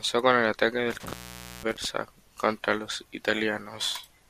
con el ataque del Aversa contra los italianos.